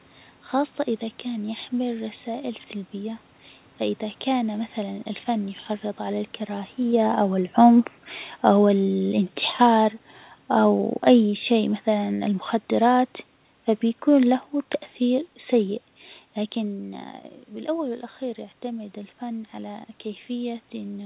خاصة إذا كان يحمل رسائل سلبية، فإذا كان مثلًا الفن يحرض على الكراهية، أو العنف، أو الإنتحار، أو أي شيء مثلاً المخدرات، فبيكون له تأثير سيئ، لكن في الأول، والأخير يعتمد الفن على كيفية إنه